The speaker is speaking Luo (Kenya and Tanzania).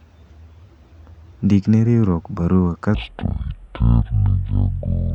ndikne riwruok barua kasto iterne jagoro